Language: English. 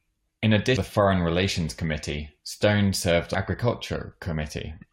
In addition the Foreign Relations Committee, Stone served Agriculture Committee.